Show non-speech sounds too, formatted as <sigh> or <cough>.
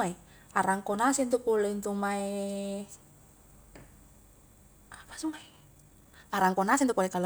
eh, arangko ngasei pole ntu mae apa <unintelligible> arangko ngasei intu pole kaloroa